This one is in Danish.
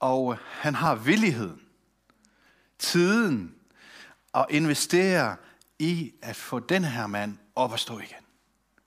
og han har villigheden, tiden at investere i at få den her mand op at stå igen.